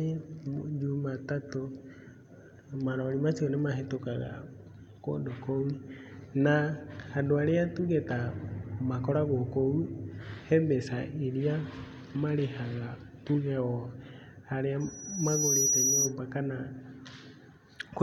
Jumatatũ, marori macio nĩmahĩtũkaga kũndũ kũu na andũ arĩa tuge ta makoragwo kũu, he mbeca iria marĩhaga tuge o harĩa magũrĩte nyũmba kana